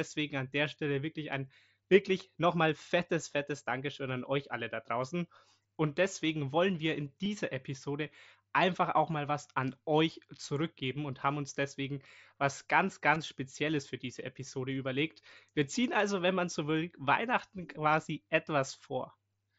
Deswegen an der Stelle wirklich ein wirklich nochmal fettes, fettes Dankeschön an euch alle da draußen. Und deswegen wollen wir in dieser Episode einfach auch mal was an euch zurückgeben und haben uns deswegen was ganz, ganz Spezielles für diese Episode überlegt. Wir ziehen also, wenn man so will, Weihnachten quasi etwas vor.